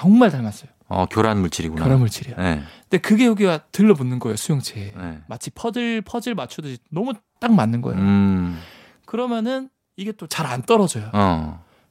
정말 닮았어요. 어, 결란 물질이구나. 결란 물질이요. 네. 근데 그게 여기가 들러붙는 거예요, 수용체에. 네. 마치 퍼즐 퍼즐 맞추듯이 너무 딱 맞는 거예요. 음. 그러면은 이게 또 잘 안 떨어져요. 어.